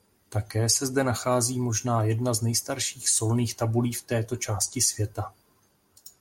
Také se zde nachází možná jedna z nejstarších solných tabulí v této části světa.